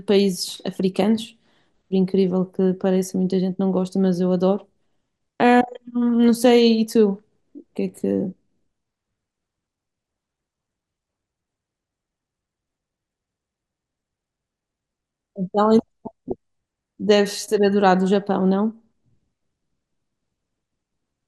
países africanos, por incrível que pareça, muita gente não gosta, mas eu adoro. Ah, não sei, e tu? O que é que. Então, deves ter adorado o Japão, não?